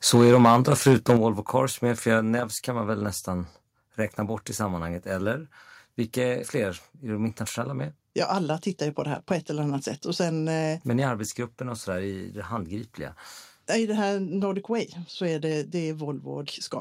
Så är de andra förutom Volvo Cars med? För Nevs kan man väl nästan räkna bort i sammanhanget, eller? Vilka fler? Är de internationella med? Ja, alla tittar ju på det här på ett eller annat sätt. Och sen, eh, Men i arbetsgruppen och så där i det handgripliga? I det här Nordic Way så är det, det är Volvo och Scania